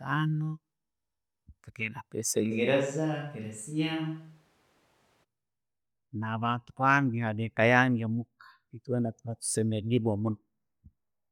ngenda kwesengereza hakelezia na'bantu bange, abe'eka yange omuka. Netubaa tusemerirwe muno